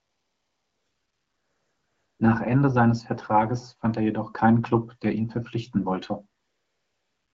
Nach Ende seines Vertrages fand er jedoch keinen Klub, der ihn verpflichten wollte.